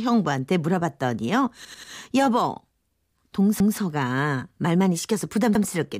형부한테 물어봤더니요. 여보, 동서가 말 많이 시켜서 부담스럽겠다.